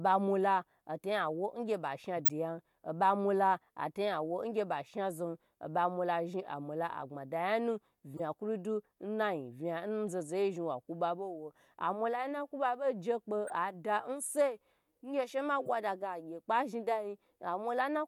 oba mula ata zhi awo ngye ba sha diyan obamwa ata zhn awu ngye ba sha zon nbamula zhn amula agbma da yanu una ku dudu n zaza hoyi zhi wa ku ba bo wo anawa n naku ba ba da nge ngye she ma bwa shi da yi